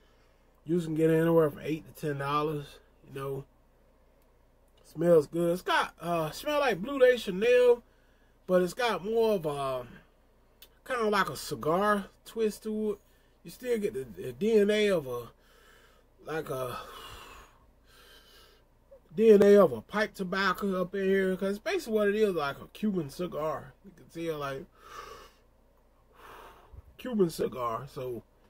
you can get it anywhere from eight to ten dollars. You know, Smells good. It's got uh smell like Bleu de Chanel, but it's got more of a kind of like a cigar twist to it. You still get the, the DNA of a like a DNA of a pipe tobacco up in here because basically what it is like a Cuban cigar. You can see like Cuban cigar. So